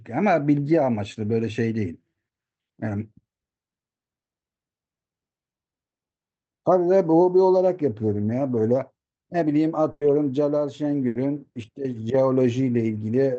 ama bilgi amaçlı böyle şey değil. Yani Tabii bu hobi olarak yapıyorum ya böyle ne bileyim atıyorum Celal Şengör'ün işte jeolojiyle ilgili